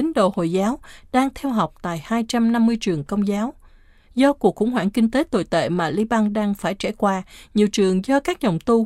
đồ Hồi giáo đang theo học tại 250 trường công giáo. Do cuộc khủng hoảng kinh tế tồi tệ mà Liban đang phải trải qua, nhiều trường do các dòng tu